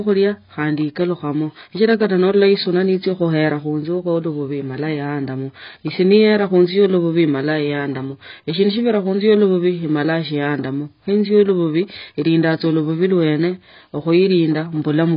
shokhulia khande ikalu khamo sichila kata nalola isuna nechia khuela munzu mwa olububi mno imala iandamo esi neyara khunzu ya olububi imala iyandamo eshindu shibira khunzu ya lububi shimala shiandamo kho enzu ya lubulbi ilinda sa lububi lwene khuilindu mu bulamu